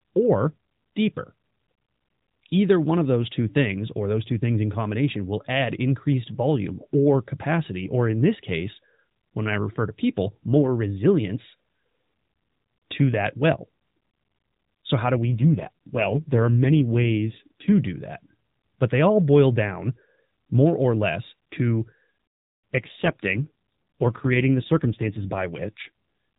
or deeper. Either one of those two things, or those two things in combination, will add increased volume or capacity, or in this case, when I refer to people, more resilience to that well. So, how do we do that? Well, there are many ways to do that, but they all boil down, more or less, to accepting or creating the circumstances by which